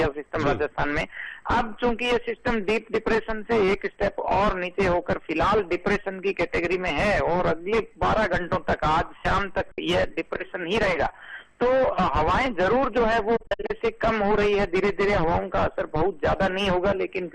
system Rajasthan में अब चूंकि ये सिस्टम डीप डिप्रेशन से एक स्टेप और नीचे होकर फिलहाल डिप्रेशन की कैटेगरी में है और अगले 12 घंटों तक आज शाम तक यह डिप्रेशन ही रहेगा तो हवाएं जरूर जो है वो पहले से कम हो रही है धीरे धीरे हवाओं का असर बहुत ज्यादा नहीं होगा लेकिन